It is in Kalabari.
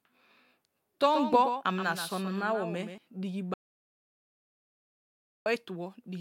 tombo amina sọnọma awome digi bam anlas